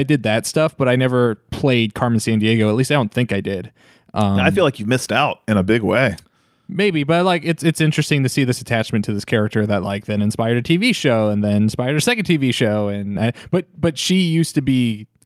did that stuff, but I never played Carmen San Diego. At least I don't think I did. Um, I feel like you missed out in a big way maybe but like it's it's interesting to see this attachment to this character that like then inspired a tv show and then inspired a second tv show and I, uh, but but she used to be